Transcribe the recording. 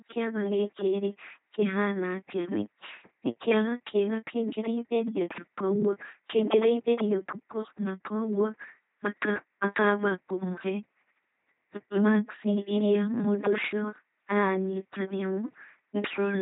kĩga gĩkĩ-rĩ kĩhana atĩa, nĩ kĩaga kĩega kĩrĩithĩrio ũndũ, kĩngĩrĩithĩrio ngũkũ, na kũoguo akamba kũmũhe makici iria mũndũ ũcio aranyita nĩamu nĩtũrona